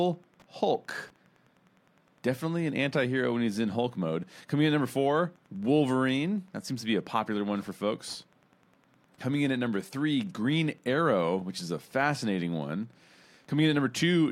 Hulk. Definitely an anti hero when he's in Hulk mode. Coming in number four, Wolverine. That seems to be a popular one for folks. Coming in at number three, Green Arrow, which is a fascinating one. Coming in at number two,